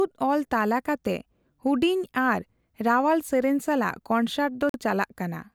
ᱚᱞ ᱛᱟᱞᱟ ᱠᱟᱛᱮ, ᱦᱩᱰᱤᱧ ᱟᱨ ᱨᱟᱣᱟᱞ ᱥᱮᱨᱮᱧ ᱥᱟᱞᱟᱜ ᱠᱚᱱᱥᱟᱨᱴ ᱫᱚ ᱪᱟᱞᱟᱜ ᱠᱟᱱᱟ ᱾